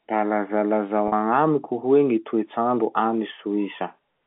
Mba lazalazao agnamiko hoe gny toetsandro agny Soisa?